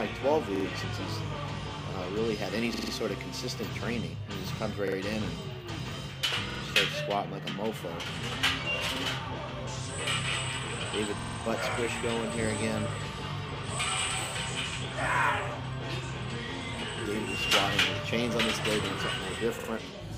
like 12 weeks since he's uh, really had any sort of consistent training. He just comes right in and starts squatting like a mofo. David butt squish going here again. David was squatting with chains on this day, doing something a little different.